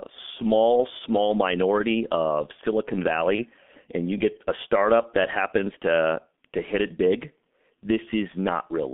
small, small minority of Silicon Valley and you get a startup that happens to, to hit it big, this is not